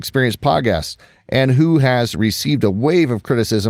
Experience podcast and who has received a wave of criticism